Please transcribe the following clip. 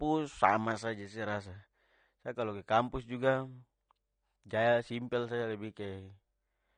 sama saja sa rasa. Sa kalo ke kampus juga, gaya simpel saja lebih ke